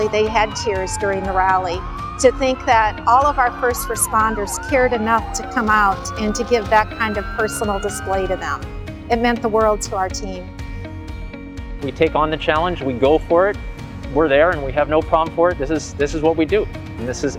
they had tears during the rally. To think that all of our first responders cared enough to come out and to give that kind of personal display to them. It meant the world to our team. We take on the challenge, we go for it, we're there and we have no problem for it. This is, this is what we do. And this is,